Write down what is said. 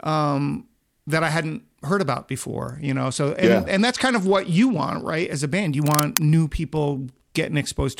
um, that i hadn't heard about before you know so and, yeah. and that's kind of what you want right as a band you want new people getting exposed